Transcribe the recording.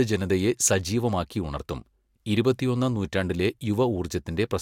ജനതയെ സജീവമാക്കി ഉണർത്തും', ഇരുപത്തൊന്നാം നൂറ്റാണ്ടിലെ യുവഊർജ്ജത്തിന്റെ